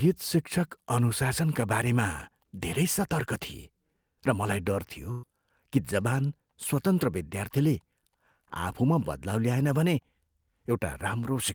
शिक्षक अनुशासनका बारेमा धेरै सतर्क थिए, र मलाई डर थियो कि जवान स्वतन्त्र विद्यार्थीले आफूमा बदलाउ ल्याएन भने एउटा राम्रो